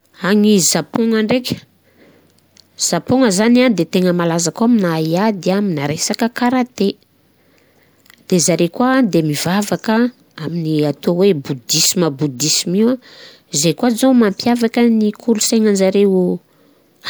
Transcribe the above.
Agny Zapôgna ndraika, Zapôgna zany an de tegna malaza amina haiady a, amina resaka Karaté, de zare koà de mivavaka amin'ny atao hoe Bouddhisme, Bouddhisme io a, zay koà zao mampiavaka ny kolosaignanzareo